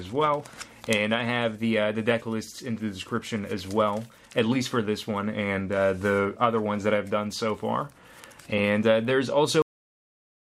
as well. And I have the uh, the deck lists in the description as well, at least for this one and uh, the other ones that I've done so far. And uh, there's also